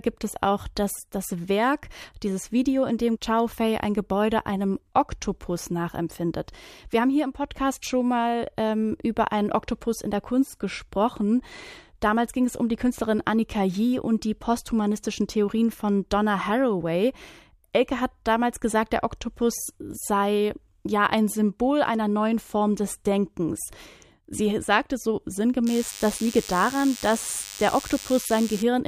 gibt es auch das, das Werk, dieses Video, in dem Ciao Fei ein Gebäude einem Oktopus nachempfindet. Wir haben hier im Podcast schon mal ähm, über einen Oktopus in der Kunst gesprochen. Damals ging es um die Künstlerin Annika Yee und die posthumanistischen Theorien von Donna Haraway. Elke hat damals gesagt, der Oktopus sei ja ein Symbol einer neuen Form des Denkens. Sie sagte so sinngemäß, das liege daran, dass der Oktopus sein Gehirn